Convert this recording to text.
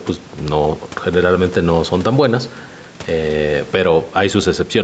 pues no, generalmente no son tan buenas, eh, pero hay sus excepciones,